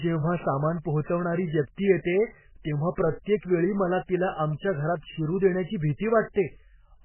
जेव्हा सामान पोहोचवणारी व्यक्ती येते, तेव्हा प्रत्येक वेळी मला तिला आमच्या घरात शिरू देण्याची भीती वाटते.